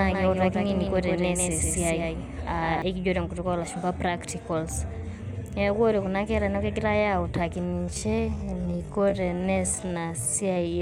naa keutakini eniko teneas esiai aa ekijo tenkutuk oo lashumpa practicals. Niaku ore kuna kera naa kegirai autaki ninche eniko teneas ina siai